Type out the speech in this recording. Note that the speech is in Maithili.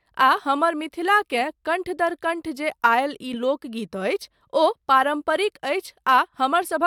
आ हमर मिथिलाकेँ कण्ठ दर कण्ठ जे आयल ई लोकगीत अछि, ओ पारम्परिक अछि आ हमरसभक